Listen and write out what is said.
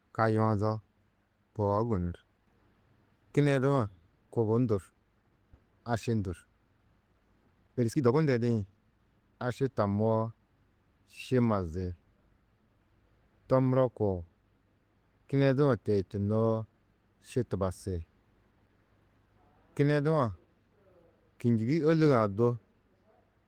kayuado koo gunú. Kinedu-ã kubu ndur, aši ndur. Êriski dogu ndedĩ aši tamoo, ši mazi, to muro koo, kinedu-ã teitunoo, ši tubasi. Kinedu-ã kînjigi ôlugoo-ã du